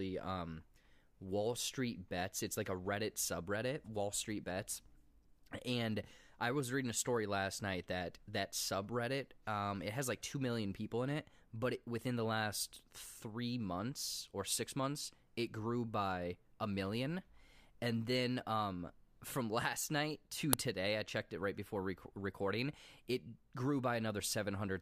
um, Wall Street bets. It's like a Reddit subreddit, Wall Street bets. And I was reading a story last night that that subreddit, um, it has like two million people in it, but it, within the last three months or six months, it grew by a million. And then um, from last night to today, I checked it right before rec- recording, it grew by another 700,000